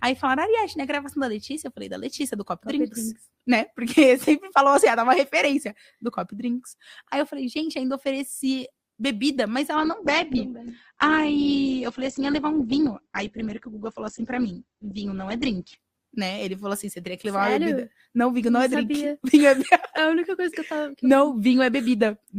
aí falaram, Ariadne, né, gravação da Letícia? Eu falei, da Letícia, do Cop Drinks, Drinks, né? Porque sempre falou assim, ela ah, dá uma referência do Cop Drinks. Aí eu falei, gente, ainda ofereci bebida, mas ela não bebe. não bebe. Aí eu falei assim, ia ah, levar um vinho. Aí primeiro que o Google falou assim para mim, vinho não é drink né? Ele falou assim: você teria que levar Sério? uma bebida. Não, vinho não, não é sabia. drink. Vinho é bebida. É a única coisa que eu tava. Que eu... Não, vinho é bebida.